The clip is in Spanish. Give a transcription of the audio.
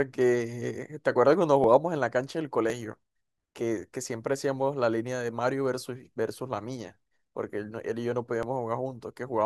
Porque, ¿te acuerdas cuando jugábamos en la cancha del colegio? Que, que siempre hacíamos la línea de Mario versus, versus la mía. Porque él, no- él y yo no podíamos jugar juntos, que jugábamos